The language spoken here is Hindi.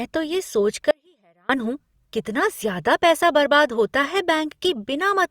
तो ये सोच कर हूँ कितना ज़्यादा पैसा बर्बाद होता है बैंक की बिना मतलब